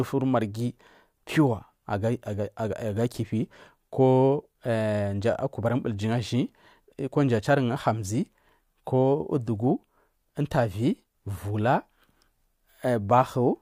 dufuri marghi piwu aga kifi ko akubari ubirgiga iziyi ko uhamgi ko ubdugu ko umfavi ko vula bahu